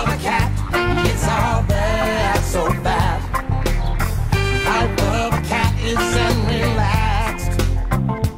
a cat, it's all